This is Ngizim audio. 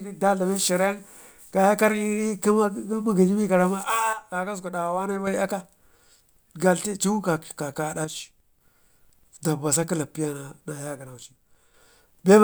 nen dadlameci sherria kaya kanɗi kəma mugghi karau ma aa kakasku ka dawa wane bai l'kun aka gatte ciwun ƙaƙe adaci dam basa klaffiya na ya ganaucin be